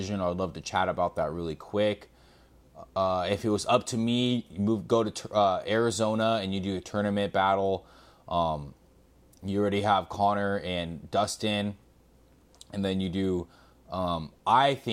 I'd love to chat about that really quick. Uh, if it was up to me, move go to uh, Arizona and you do a tournament battle. Um, you already have Conor and Dustin, and then you do. Um, I